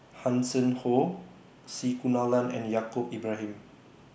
Hanson Ho C Kunalan and Yaacob Ibrahim